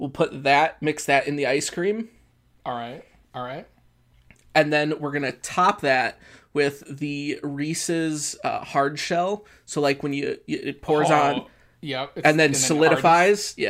We'll put that, mix that in the ice cream. All right. All right. And then we're going to top that with the Reese's uh, hard shell. So, like when you, you it pours oh, on. Yep. Yeah, and then solidifies.